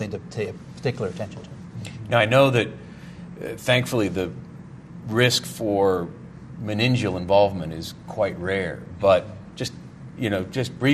to pay particular attention to. Now I know that thankfully, the risk for meningeal involvement is quite rare. But just you know, just